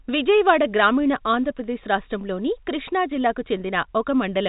విజయవాడ గ్రామీణ ఆంధ్ర ప్రదేశ్ రాష్ట్రంలోని కృష్ణా జిల్లాకు చెందిన ఒక మండలము.